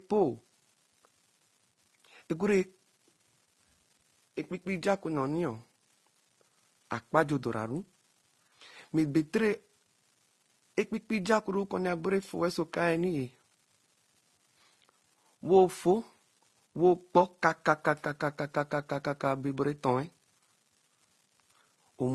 pole. ogurɛ ekpikpii ojaku nonior. Akpajo dora ru. Mɛ bɛ otoro ekpikpii ojaku ne okɔne boru efoe oso.ɔka-eni-eh. Wɛ ofo, wẹ ogbɔ eka eka eka eka eka bɛ ɛburu etɔɛn.